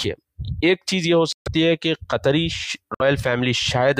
देखिए एक चीज़ ये हो सकती है कि कतरी रॉयल फैमिली शायद